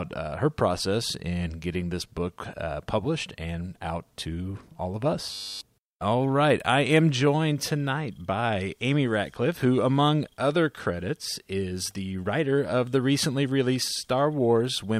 uh, her process in getting this book published and out to all of us. All right. I am joined tonight by Amy Ratcliffe, who, among other credits, is the writer of the recently released Star Wars Women